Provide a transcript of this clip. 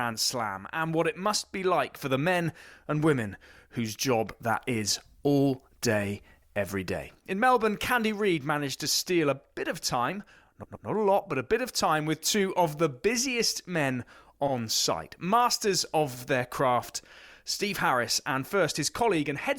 Grand Slam and what it must be like for the men and women whose job that is all day, every day? In Melbourne, Candy Reid managed to steal a bit of time, not a lot, but a bit of time with two of the busiest men on site, masters of their craft, Steve Harris, and first his colleague and head